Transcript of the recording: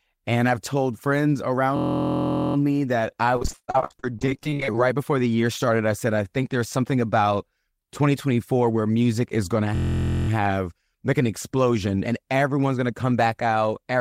And I've told friends around me that I was I was predicting it right before the year started. I said I think there's something about 2024 where music is going to have like an explosion and everyone's going to come back out.